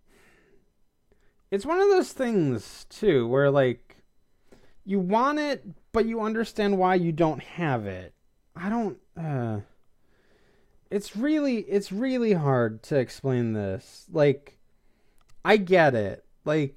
it's one of those things too where like you want it, but you understand why you don't have it. I don't. Uh, it's really, it's really hard to explain this. Like, I get it. Like,